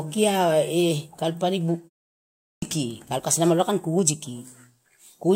okia kujiki kalu kasnama loloda kan kujiki